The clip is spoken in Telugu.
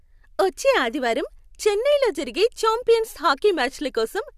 వచ్చే ఆదివారం చెన్నైలో జరిగే ఛాంపియన్స్ హాకీ మ్యాచ్ల కోసం